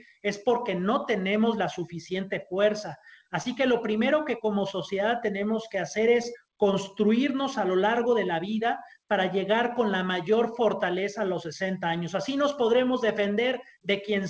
es porque no tenemos la suficiente fuerza. Así que lo primero que como sociedad tenemos que hacer es construirnos a lo largo de la vida para llegar con la mayor fortaleza a los 60 años. Así nos podremos defender de quien